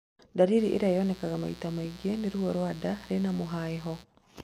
Ndariri ĩrĩa yonekaga maita mĩingĩ nĩ ruo rwa nda rwĩna mũhiaho.